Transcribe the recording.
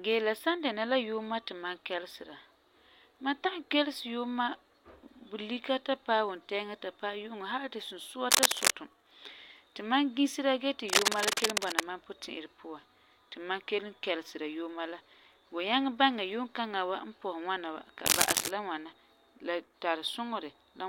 Gee la san dɛna la yuuma ti mam kɛlesera, mam ta'am kelese yuuma bulika ta paɛ wuntɛɛŋa ta paɛ yu'uŋɔ, hali ti sunsua ta sutum ti mam gisera gee ti yuuma la kelum bɔna mam puti'irɛ puan ti mam kelum kɛlesera yuuma la bu nyaŋɛ baŋɛ yuumkaŋa wa n pɔsɛ ŋwana wa ka ba'asɛ la ŋwana, ka tari suŋerɛ la